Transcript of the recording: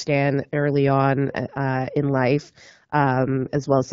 understand, early on uh, in life, um, as well as some